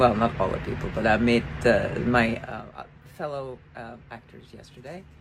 well, not all the people, but I met uh, my uh, uh fellow uh, actors yesterday,